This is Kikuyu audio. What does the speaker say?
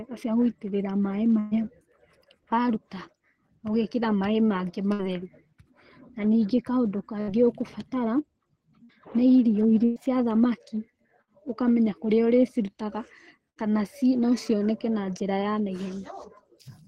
njega cia gũitĩrĩra maĩ macio marĩa waruta ũgekĩra maĩ mangĩ matheru, na ningĩ kaũndũ kangĩ ũkũbatara nĩ irio, irio cia thamaki, ũkamenya kũrĩa ũrĩcirutaga kana no cioneke na njĩra ya naihenya.